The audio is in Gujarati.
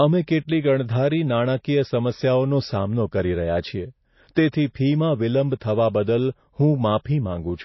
અમે કેટલીક અણધારી નાણાકીય સમસ્યાઓનો સામનો કરી રહ્યા છીએ, તેથી ફીમાં વિલંબ થવા બદલ હું માફી માંગું છું.